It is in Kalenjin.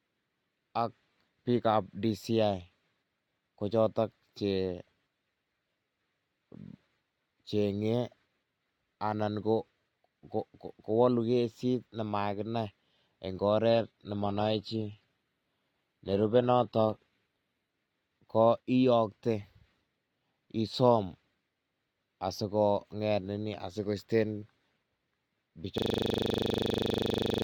ak bikab DCI kojotok je jenge anan kowolun kesit nemakinai eng koret nemanai jii, nerube notok ko iyokte isom asikoisten bijotok